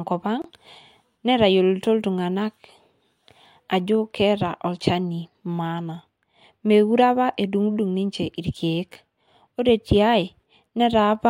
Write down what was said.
tenkop ang',netayioloito iltung'anak ajo keeta olchani maana. Mekure apa edung'dung' ninche irkeek. Ore tiai, netaa apa